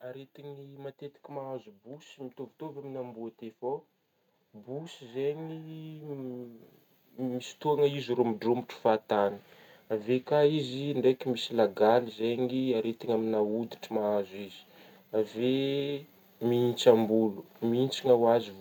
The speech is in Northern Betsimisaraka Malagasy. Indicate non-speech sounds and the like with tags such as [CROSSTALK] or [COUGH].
Aretigny matetika mahazo bosy mitovitovy amin'ny amboa teo fô bosy zegny [HESITATION] misy fotoagna izy romodromotro fahatagny avy e ka izy ndreiky misy lagaly zegny aretigny amina hoditra mahazo izy, avy e mihitsam-bolo mihintsana hoazy